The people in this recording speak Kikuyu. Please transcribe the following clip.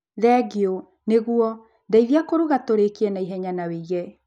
Thengio, nĩguo ndeithia kũruga tũrĩkie naihenya na wĩige